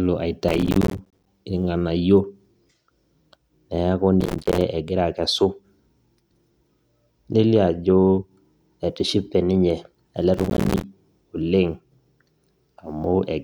aitau irnganayio neaku ninche egira akesu nelio ajo etishipe eletungani oleng amu